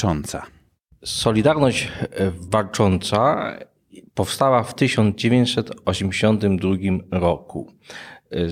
Walcząca. Solidarność e, Walcząca powstała w 1982 roku. E,